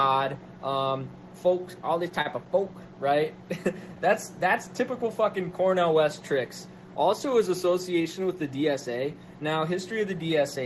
facade. Um, folks, all this type of folk, right? that's that's typical fucking Cornel West tricks. Also his association with the DSA. Now, history of the DSA.